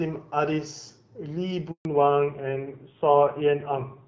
Adis Lee Boon Wang and Saw Ean Ang